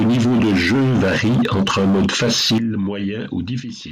niveau de jeu varie entre un mode facile, moyen ou difficile.